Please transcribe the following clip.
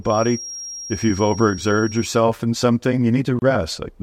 body, if you've overexerted yourself in something, you need to rest like